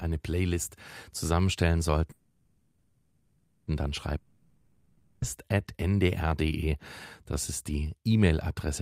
eine Playlist zusammenstellen sollten, dann schreib playlist@ndr.de. Das ist die E-Mail-Adresse.